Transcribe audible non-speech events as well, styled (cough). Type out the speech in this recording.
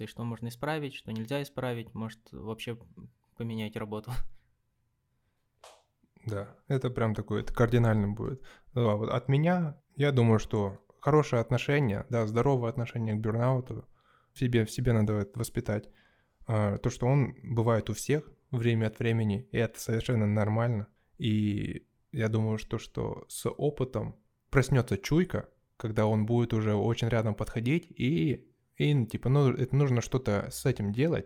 что можно исправить, что нельзя исправить, может вообще поменять работу. (laughs) Да, это прям такое, это кардинально будет. Да, вот от меня, я думаю, что хорошее отношение, да, здоровое отношение к бернауту, в себе, в себе надо это воспитать. А, то, что он бывает у всех время от времени, и это совершенно нормально. И я думаю, что, что с опытом проснется чуйка, когда он будет уже очень рядом подходить, и, и типа, ну, это нужно что-то с этим делать,